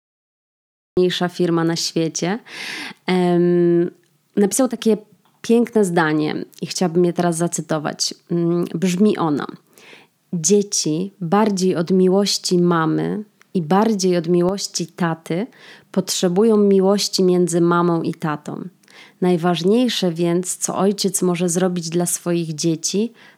Rodzina najważniejsza firma na świecie napisał takie piękne zdanie i chciałabym je teraz zacytować. Mm, brzmi ono: Dzieci bardziej od miłości mamy i bardziej od miłości taty potrzebują miłości między mamą i tatą. Najważniejsze więc, co ojciec może zrobić dla swoich dzieci,